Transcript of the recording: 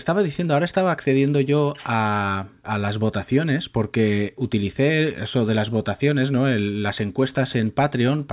estaba diciendo, ahora estaba accediendo yo a, las votaciones, porque utilicé eso de las votaciones, ¿no? las encuestas en Patreon